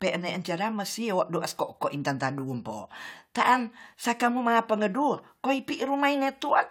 pe'ne ceram masio du ko-ko sanya kusti naos naka parangku perse ko-ko ya i pene jaram masio doas ko-ko inta-tan du wungpo ta'an sakamu mangapa no duo koipi rumai ne antu